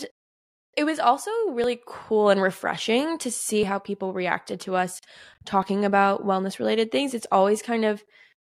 it was also really cool and refreshing to see how people reacted to us talking about wellness related things. It's always kind of,